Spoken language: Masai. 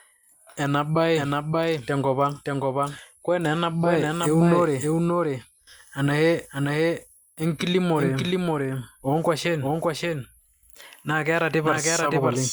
ena bae tenkop aang, ore naa enabae eunore anaa enkilimore onkwashen naa keeta tipat